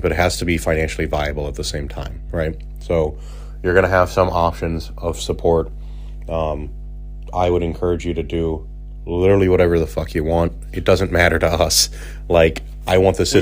but it has to be financially viable at the same time, right? So you're going to have some options of support. Um, I would encourage you to do literally whatever the fuck you want. It doesn't matter to us. Like I want the system.